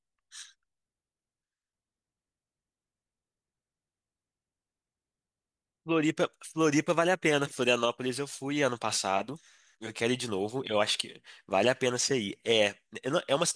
Floripa, Floripa vale a pena. Florianópolis eu fui ano passado. Eu quero ir de novo. Eu acho que vale a pena você ir. É, eu não- é uma